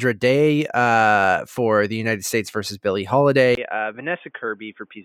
Day uh, for The United States versus Billie Holiday, uh, Vanessa Kirby for Pieces